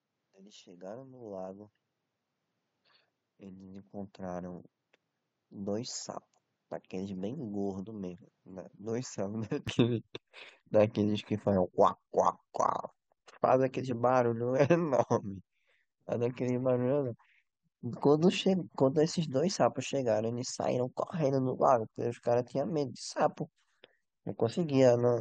Eles chegaram no lago, eles encontraram dois sapos, daqueles bem gordos mesmo, né? Dois sapos daqueles, daqueles que fazem quá, quá, quá, faz aquele barulho enorme, faz aquele barulho enorme. Quando, che... Quando esses dois sapos chegaram, eles saíram correndo no lago, porque os caras tinham medo de sapo, não conseguia, não...